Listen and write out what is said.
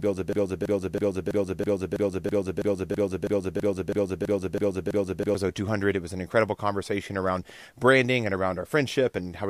episode 200. It was an incredible conversation around branding and around our friendship and how we